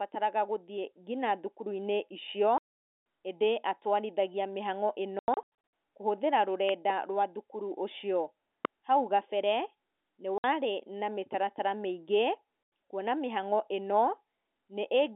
ndabataraga gũthiĩ ngina thukuru icio ĩndĩ atwarithagia mĩhang'o ĩno kũhũthĩra rũrenda rwa thukuru ũcio. Hau kabere nĩ warĩ na mĩtaratara mĩingĩ kuona mĩhang'o ĩno